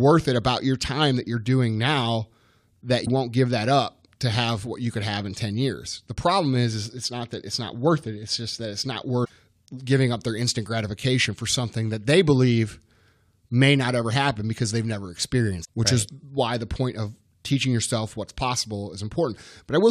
worth it about your time that you're doing now that won't give that up to have what you could have in 10 years. The problem is, is it's not that it's not worth it. It's just that it's not worth giving up their instant gratification for something that they believe may not ever happen because they've never experienced which right. is why the point of teaching yourself what's possible is important. But I will